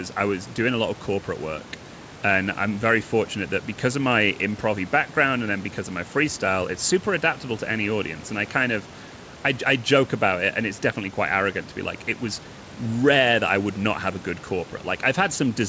I was doing a lot of corporate work. And I'm very fortunate that because of my improv background and then because of my freestyle, it's super adaptable to any audience. And I kind of, I, I joke about it, and it's definitely quite arrogant to be like, it was rare that I would not have a good corporate. Like I've had some